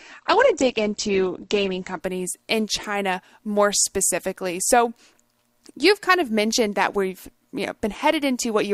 I want to dig into gaming companies in China more specifically. So, You've kind of mentioned that we've you know, been headed into what you